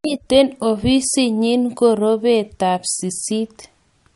mito ofisit nyin ngorobetab sisit